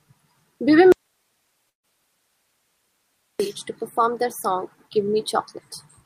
Babymetal stage to perform their song "Gimme Chocolate!!".